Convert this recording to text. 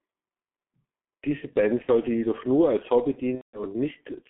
Diese Band sollte jedoch nur als Hobby dienen und nicht